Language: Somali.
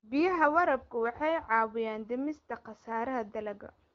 Biyaha waraabku waxay caawiyaan dhimista khasaaraha dalagga.